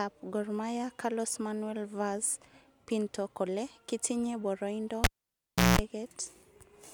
ab Gormahia Carlos Manuel Vaz pinto kole kitinye boroindo icheket.